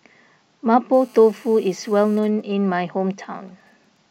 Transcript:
Mapo Tofu is well known in my hometown